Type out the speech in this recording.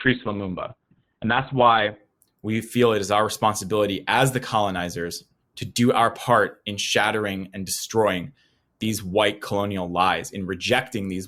Patrice Lumumba. And that's why we feel it is our responsibility as the colonizers to do our part in shattering and destroying these white colonial lies, in rejecting these